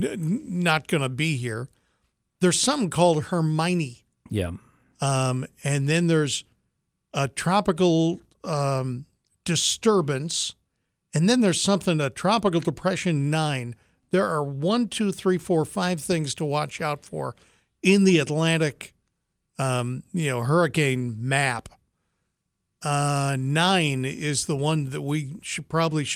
not going to be here. There's something called Hermione. Yeah. Um, and then there's a tropical um, disturbance, and then there's something, a tropical depression nine. There are one, two, three, four, five things to watch out for in the Atlantic, um, you know, hurricane map. Uh, nine is the one that we should probably